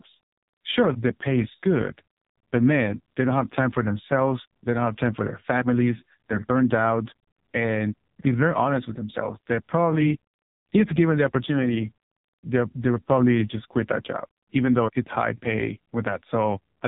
Sure, the pay is good, but man, they don't have time for themselves. They don't have time for their families. They're burned out. And if they're honest with themselves, they are probably, if given the opportunity, they they would probably just quit that job, even though it's high pay with that. So I